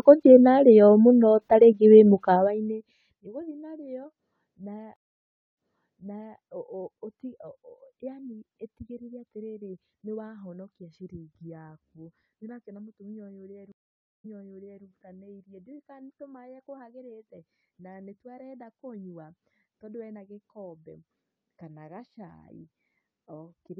ũgũthiĩ narĩo mũno. Ta rĩngĩ nĩ mũkawa-inĩ, nĩ ũgũthiĩ marĩo na ũtigĩrĩre, ĩtigĩrĩre nĩ wahonokia ciringi yaku. Nĩ ũrakĩona ũrĩa mũtumia ũyũ erutanĩirie, ndiũĩ kana nĩ tũmaĩ ekũhagĩrĩte, na nĩtwo arenda kũnyua, tondũ ena gĩkombe, kana gacai, okĩrĩa